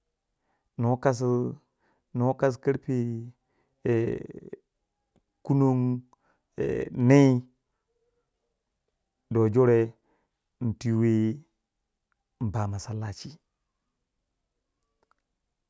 nuwa kasu nuwa kasi karfe kuno, ni, doh jore n twiwe mba masallachi